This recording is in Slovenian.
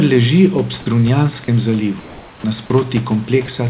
leži ob Strunjanskem zalivu, nasproti kompleksa